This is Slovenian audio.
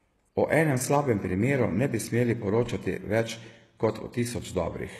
O enem slabem primeru ne bi smeli poročati več kot o tisoč dobrih.